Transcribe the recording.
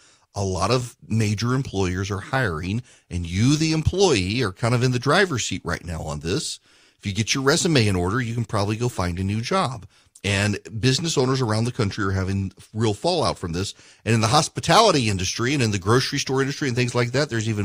A lot of major employers are hiring, and you, the employee, are kind of in the driver's seat right now on this. If you get your resume in order, you can probably go find a new job. And business owners around the country are having real fallout from this. And in the hospitality industry and in the grocery store industry and things like that, there's even